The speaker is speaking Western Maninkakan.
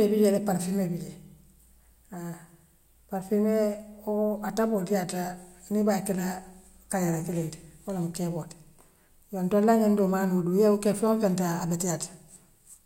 bijeele parfiimee bijee ha. Parfiimee woo a taboo diyaataa ňiŋ ibaa kelaa kaleereŋ kiliŋti wooloŋ ceebooti yo ntool la ňiŋdol maanoo yewoo ke feŋ o feŋ tee abetiyaata.